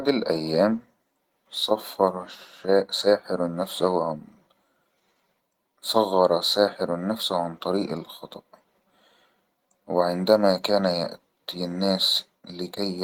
الأيام صفر الشاحر نفس صغر ساحر النفس عن طريق الخطأ وعندما كان يأتي الناس اللي كي